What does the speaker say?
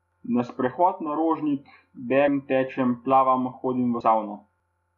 Na sprehod na Rožnik, berem, tečem, plavam, hodim v savno.